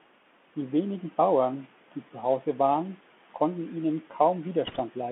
Die wenigen Bauern, die zu Hause waren, konnten ihnen kaum Widerstand